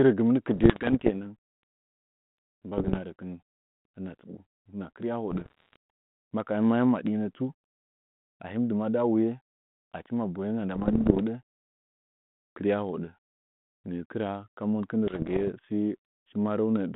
rɛgɨmiin kɨdəh gan kenan, mbagɨna rəkɨn hina tsɨɓo hɨna kɨrya hoɗə maka ha madinə tsu a him dɨmada wuye achi maboyenga nda madin dɨhodə kɨru ahodə, nə’ə kɨra ka monkin rəgɨye marəungka